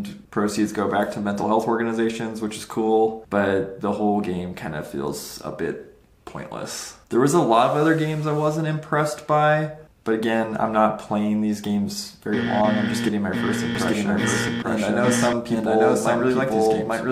proceeds go back to mental health organizations, which is cool, but the whole game kind of feels a bit pointless. There was a lot of other games I wasn't impressed by, but again, I'm not playing these games very long. I'm just getting my first impressions. And I know some people might really like these games,